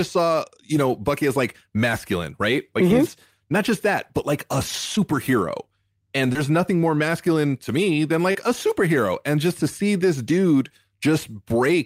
just saw you know bucky as like masculine right like mm-hmm. he's not just that but like a superhero and there's nothing more masculine to me than like a superhero and just to see this dude just break